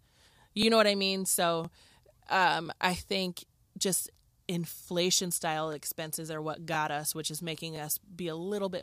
You know what I mean? So um, I think just inflation style expenses are what got us, which is making us be a little bit